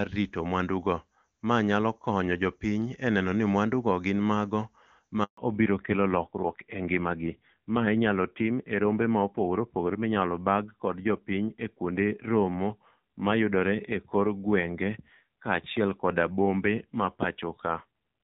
rito mwandu go. Ma nyalo konyo jopiny e neno ni mwandu go gin mago ma obiro kelo lokruok e ngima gi. Mae inyalo tim e rombe mopogore opogore minyalo bag kod jopiny e kuonde romo mayudore e kor gwenge kaachiel koda bombe ma pacho ka.